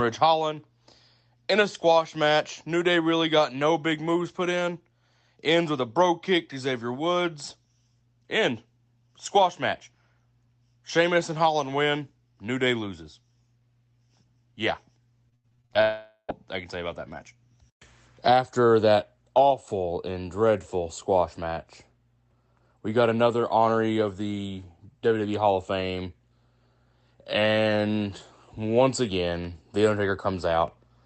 Ridge Holland. In a squash match, New Day really got no big moves put in. Ends with a Brogue Kick to Xavier Woods. End. Squash match. Sheamus and Holland win. New Day loses. Yeah. That's all I can say about that match. After that awful and dreadful squash match, we got another honoree of the WWE Hall of Fame. And once again, The Undertaker comes out.